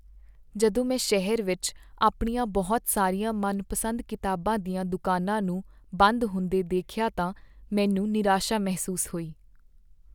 ਜਦੋਂ ਮੈਂ ਸ਼ਹਿਰ ਵਿੱਚ ਆਪਣੀਆਂ ਬਹੁਤ ਸਾਰੀਆਂ ਮਨਪਸੰਦ ਕਿਤਾਬਾਂ ਦੀਆਂ ਦੁਕਾਨਾਂ ਨੂੰ ਬੰਦ ਹੁੰਦੇ ਦੇਖਿਆ ਤਾਂ ਮੈਨੂੰ ਨਿਰਾਸਾ ਮਹਿਸੂਸ ਹੋਈ।